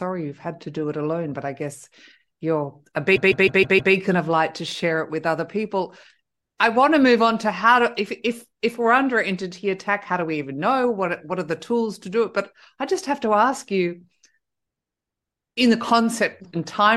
sorry you've had to do it alone but i guess you're a beacon of light to share it with other people i want to move on to how to if if if we're under entity attack how do we even know what what are the tools to do it but i just have to ask you in the concept and time